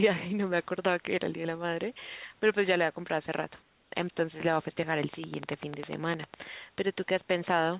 viaje y no me acordaba que era el Día de la Madre, pero pues ya lo había comprado hace rato, entonces la voy a festejar el siguiente fin de semana. ¿Pero tú qué has pensado?